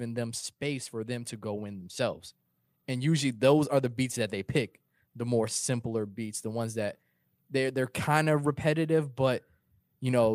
them space for them to go in themselves. And usually those are the beats that they pick, the more simpler beats, the ones that they're they're kind of repetitive, but you know,